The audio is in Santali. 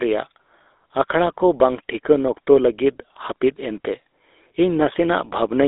ᱨᱮᱭᱟᱜ ᱟᱠᱷᱲᱟ ᱠᱚ ᱵᱟᱝ ᱴᱷᱤᱠᱟᱹᱱ ᱚᱠᱛᱚ ᱞᱟᱹᱜᱤᱫ ᱦᱟᱹᱯᱤᱫ ᱮᱱᱛᱮ ᱤᱧ ᱱᱟᱥᱮᱱᱟᱜ ᱵᱷᱟᱵᱽᱱᱟᱧ